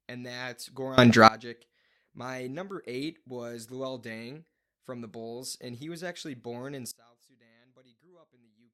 and that's Goran Dragic. My number eight was Luol Deng from the Bulls, and he was actually born in South Sudan, but he grew up in the